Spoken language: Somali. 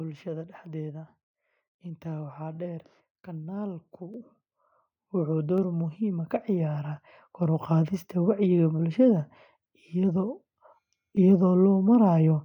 bulshada dhexdeeda. Intaa waxaa dheer, kanaalku wuxuu door muhiim ah ka ciyaaraa kor u qaadista wacyiga bulshada iyadoo loo marayo